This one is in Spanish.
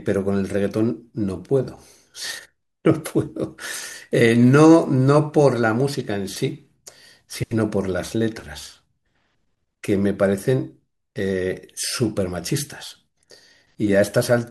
pero con el reggaetón no puedo. No puedo. Eh, no, no por la música en sí, sino por las letras, que me parecen súper machistas. Y a estas